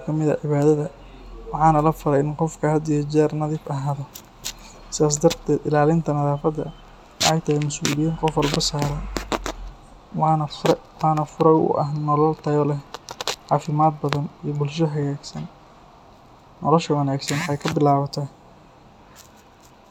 ka mid ah cibaadada, waxaana la faray in qofka had iyo jeer nadiif ahaado. Sidaas darteed, ilaalinta nadaafadda waxay tahay mas’uuliyad qof walba saaran, waana fure u ah nolol tayo leh, caafimaad badan, iyo bulsho hagaagsan. Nolosha wanaagsan waxay ka bilaabataa